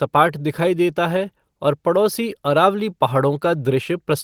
सपाट दिखाई देता है और पड़ोसी अरावली पहाड़ों का दृश्य प्रस्तुत